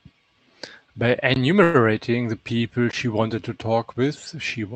By enumerating the people she wanted to talk with, she